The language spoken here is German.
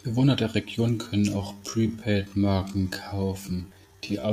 Bewohner der Region können auch Prepaid-Marken kaufen, die